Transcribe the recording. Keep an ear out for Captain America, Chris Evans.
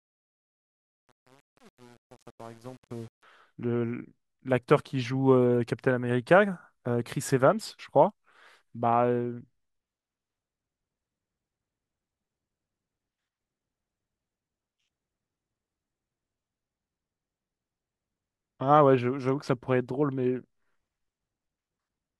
Marvel. Et ils avaient envie de passer à autre chose. Euh, Je pense à par exemple euh, le- l'acteur qui joue euh, Captain America, euh, Chris Evans, je crois. Bah, euh, ah ouais, je- j'avoue que ça pourrait être drôle, mais